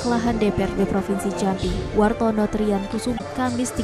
Lahan DPRD Provinsi Jambi, Wartono Trian Kusumo, Kamis